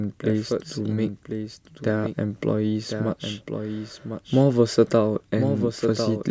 efforts in place to make their employees much more versatile